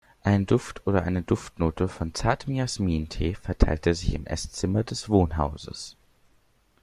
Ein Duft oder eine Duftnote von zartem Jasmintee verteilte sich im Esszimmer des Wohnhauses.